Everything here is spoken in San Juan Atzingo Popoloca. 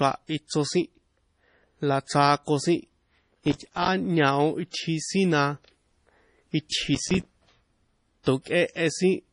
ichro sin la chrakon sin iyꞌá ñao itji sin na itji̱ sin to̱kéhe sin